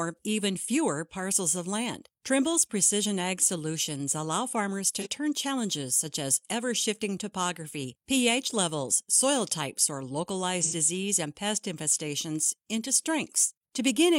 or even fewer parcels of land. Trimble's Precision Ag solutions allow farmers to turn challenges such as ever shifting topography, pH levels, soil types, or localized disease and pest infestations into strengths. To begin